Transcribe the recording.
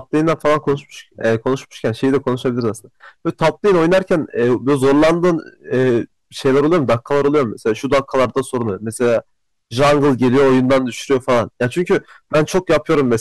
lane'den falan konuşmuş, e, konuşmuşken şeyi de konuşabiliriz aslında. Böyle top lane oynarken e, böyle zorlandığın e, şeyler oluyor mu? Dakikalar oluyor mu? Mesela şu dakikalarda sorun oluyor. Mesela jungle geliyor oyundan düşürüyor falan. Ya çünkü ben çok yapıyorum